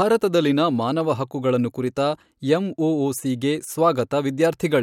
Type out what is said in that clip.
ಭಾರತದಲ್ಲಿನ ಮಾನವ ಹಕ್ಕುಗಳನ್ನು ಕುರಿತ ಎಮ್ಓಓಸಿ ಗೆ ಸ್ವಾಗತ ವಿದ್ಯಾರ್ಥಿಗಳೇ.